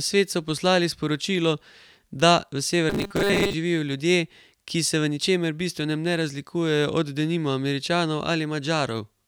svet so poslali sporočilo, da v Severni Koreji živijo ljudje, ki se v ničemer bistvenem ne razlikujejo od denimo Američanov ali Madžarov.